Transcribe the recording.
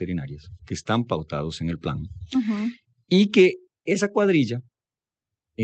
veterinarias, que están pautados en el plan, y que esa cuadrilla